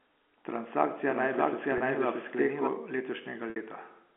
Transakcija naj bi se sklenila v teku letošnjega leta.